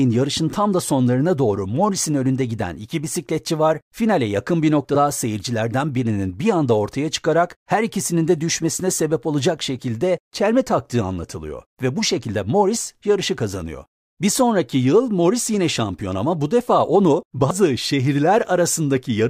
yarışın tam da sonlarına doğru Morris'in önünde giden iki bisikletçi var. Finale yakın bir noktada seyircilerden birinin bir anda ortaya çıkarak her ikisinin de düşmesine sebep olacak şekilde çelme taktığı anlatılıyor. Ve bu şekilde Morris yarışı kazanıyor. Bir sonraki yıl Morris yine şampiyon ama bu defa onu bazı şehirler arasındaki